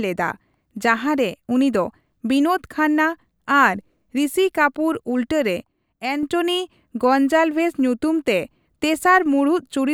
ᱞᱮᱫᱟ, ᱡᱟᱦᱟᱸ ᱨᱮ ᱩᱱᱤ ᱫᱚ ᱵᱤᱱᱳᱫ ᱠᱷᱟᱱᱱᱟ ᱟᱨ ᱨᱤᱥᱤ ᱠᱟᱯᱩᱨ ᱩᱞᱴᱟᱹ ᱨᱮ ᱮᱱᱴᱚᱱᱤ ᱜᱚᱱᱡᱟᱞᱵᱷᱮᱥ ᱧᱩᱛᱩᱢ ᱛᱮ ᱛᱮᱥᱟᱨ ᱢᱩᱲᱩᱫ ᱪᱩᱨᱤᱛ